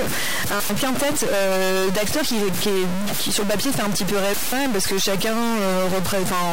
Un quintet euh, d'acteurs qui, qui, sur le papier, fait un petit peu même, parce que chacun euh, représente, enfin,